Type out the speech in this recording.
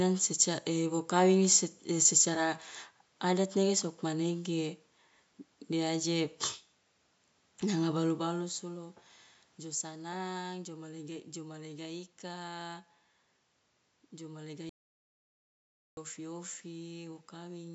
seca wo kawingi sec- e- secara adat nege sokmanege, de aje nanga balu balusu lo jo sanang jo ma lega jo ma lega ika, jo ma lega ofi- ofi wo